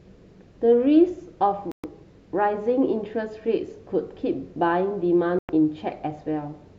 the risk of rising interest rates could keep buying demand in check as well